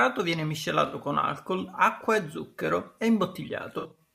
viene miscelato con alcol, acqua e zucchero e imbottigliato.